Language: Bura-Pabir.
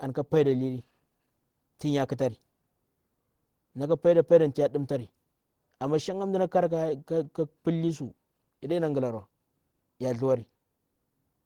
an ka paida liri tin ya ktari naka paida paida tinya ɗimtar amma shanga mɗa kara ka pillisu yaɗena ghilarwa ya thɗzuwari